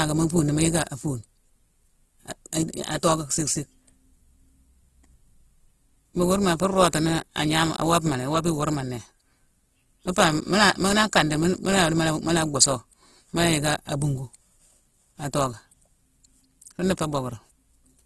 maakama nfuni, mu yick afune, a-a-a tocké sick-sick. Beukkeurma afu rotini a-gna, awobma, iwobe iwurma né. Mufa-mula-a-a, di mula-mula bhusso, mula yick abungu, atocké, funa fé beukkeurma.